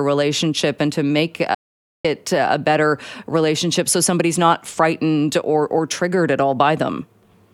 relationship and to make uh, it a better relationship so somebody's not frightened or or triggered at all by them